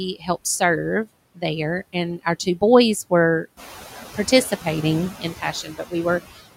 helped serve there, and our two boys were participating in Passion, but we were